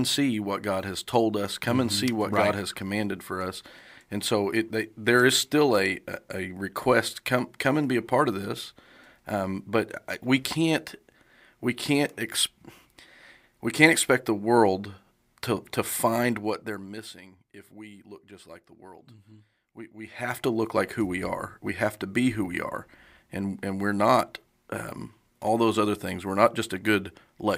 see what God has told us, come mm-hmm. and see what right. God has commanded for us. And so it they, there is still a, a request come come and be a part of this. Um, but uh, we can't we can't exp- we can't expect the world to, to find what they're missing if we look just like the world. Mm-hmm. We, we have to look like who we are. We have to be who we are. And, and we're not um, all those other things. We're not just a good